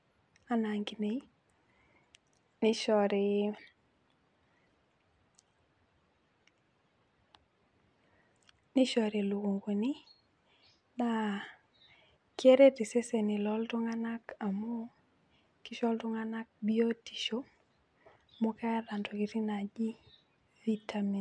anaa nkineji neishorii, neishori lukunguni naa keret iseseni loltung'anak amu keisho iltung'anak biotisho amu keeta ntokitin naaji  vitamins.